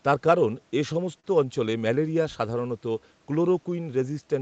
তার কারণ, এ সমস্ত অঞ্চলে ম্যালেরিয়া সাধারণত ক্লোরোকুইন রেসিস্ট্যান্ট